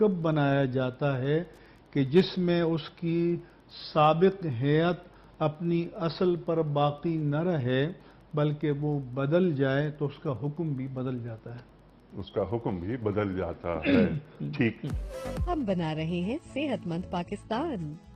بنایا جاتا ہے کہ جس میں اس کی سابق حیت اپنی اصل پر باقی نہ رہے بلکہ وہ بدل جائے تو اس کا حکم بھی بدل جاتا ہے اس کا حکم بھی بدل جاتا ہے ٹھیک ہم بنا رہے ہیں صحت مند پاکستان